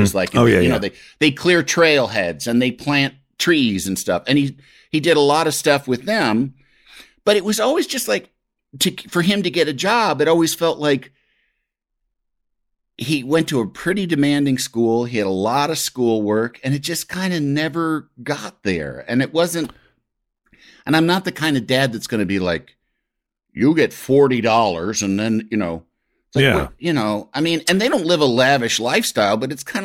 is like oh, yeah, you yeah. know, they they clear trailheads and they plant trees and stuff. And he he did a lot of stuff with them, but it was always just like to for him to get a job, it always felt like he went to a pretty demanding school. He had a lot of schoolwork and it just kind of never got there. And it wasn't, and I'm not the kind of dad that's going to be like, you get $40 and then, you know, like, yeah. Well, you know, I mean, and they don't live a lavish lifestyle, but it's kind